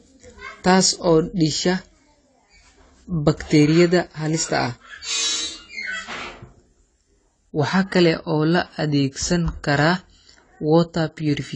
taas oo disho bacteriyada halista ax. Waxaa kale oo laadegsan karaa water